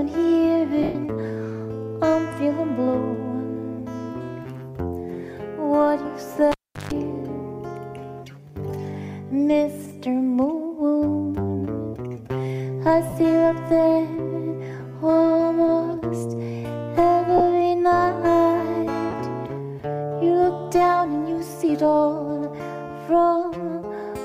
here and I'm feeling blue. What do you say, Mr. Moon? I see you up there almost every night. You look down and you see it all from